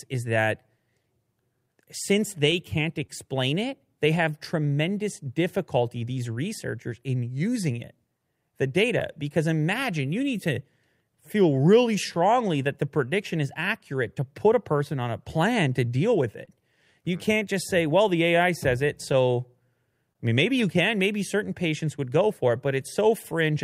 is that since they can't explain it, they have tremendous difficulty these researchers in using it. The data because imagine you need to feel really strongly that the prediction is accurate to put a person on a plan to deal with it. You can't just say, well, the AI says it, so I mean maybe you can, maybe certain patients would go for it, but it's so fringe